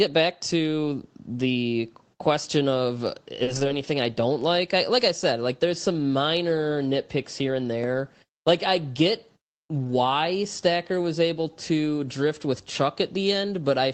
get back to the question of is there anything I don't like? I, like I said, like there's some minor nitpicks here and there. Like I get why Stacker was able to drift with Chuck at the end, but I